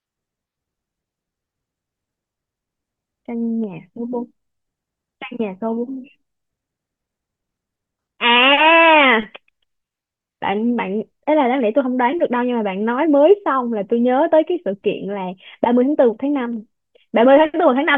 Căn nhà số 4, căn nhà số 4. À, bạn bạn ấy là đáng lẽ tôi không đoán được đâu nhưng mà bạn nói mới xong là tôi nhớ tới cái sự kiện là 30 tháng 4 một tháng năm ba mươi tháng 4 một tháng 5